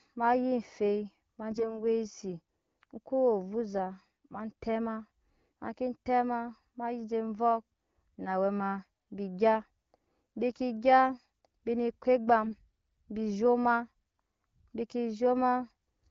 maye fill maje goise ko woo ovuza ma tɛma mae tɛma mayi je vɔk na awɛ ma bi zhoma bke zhoma bine ko egbam bi zhoma bike zhoma